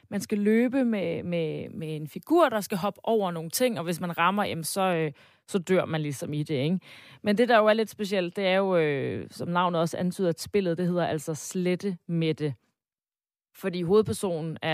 man skal løbe med, med, med en figur, der skal hoppe over nogle ting, og hvis man rammer, jamen, så, øh, så dør man ligesom i det. Ikke? Men det, der jo er lidt specielt, det er jo, øh, som navnet også antyder, at spillet det hedder altså Slette Mette. Fordi hovedpersonen er